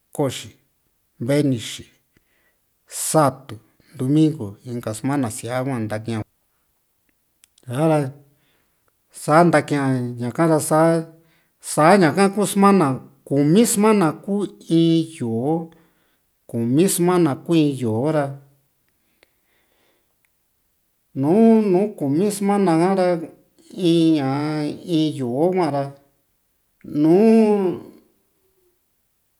koxi, venixi, satu, ndumingu inka sumana siaa hua ntakia sa´ra saa ntakia ña´ka saa saa ñaka ku sumana kumi sumana kuu in yó´o kumi sumana kuu in yó´ra nùù nu Kimi sumana ha´ra in ña in yó´o huara nuu